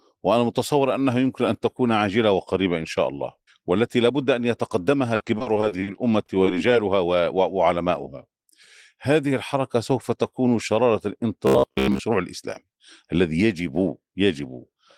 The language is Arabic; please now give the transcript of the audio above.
وانا متصور انها يمكن ان تكون عاجله وقريبه ان شاء الله والتي لابد ان يتقدمها كبار هذه الامه ورجالها وعلماؤها. هذه الحركه سوف تكون شراره الانطلاق للمشروع الاسلامي الذي يجب يجب